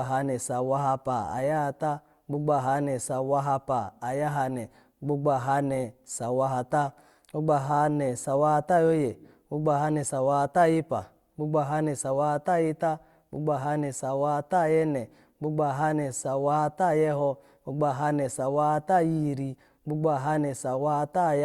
ahane sawahapa ayahata, gbogbo ahane sawahapa ayahane, gbogbo ahane sawahata, gbogbo ahane sawahata ayoye, gbogbo ahane sawahata ayepa, gbogbo ahane sawahata ayeta, gbogbo ahane sawahata ayene, gbogbo ahane sawahata ayeho, gbogbo ahane sawahata ayihiri, gbogbo ahane sawahata